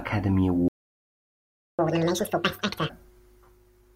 Academy Award nominations for Best Actor.